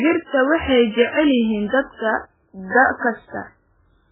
Digirta waxay jecel yihiin dadka da' kasta.